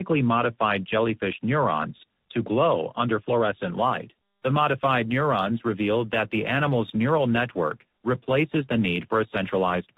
modified jellyfish neurons to glow under fluorescent light. The modified neurons revealed that the animal's neural network replaces the need for a centralized